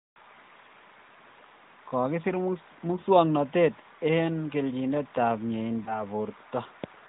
kokisir muswognatet eng kelchin ab miendo ab borto